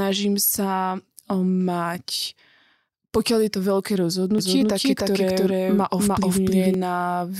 snažím sa o, eh, mať pokiaľ je to veľké rozhodnutie, také, ktoré ma ovplyvňuje na